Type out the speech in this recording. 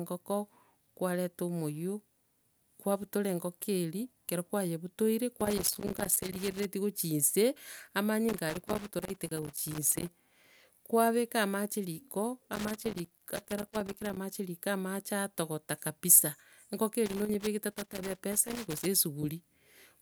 egoko, kwarenta omoiywo, kwabutora engoko eria, ekero kwayebutoire, kwayesunga ase erigeretie gochia inse, amanyinga aria kwabutora aiteka gochia nse. Kwabeka amache riko, amache rik- ekero kwabekire amache riko, amache atogota kabisa, engoko eria nonyebegete totebe ebeseni gose esuguri.